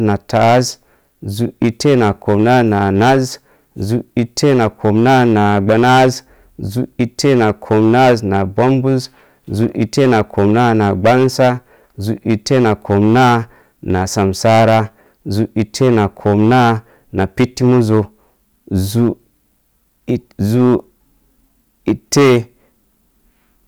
na taaz, zu ittē na komna na taaz, zu ittē na komna na naaz, zu ittē na komna na gbanaz, zu ittē na komna na bambus, zu ittē na komna na gbansa, zu ittē na komna na samsaara, zu ittē na komna na piti muzu, zu itte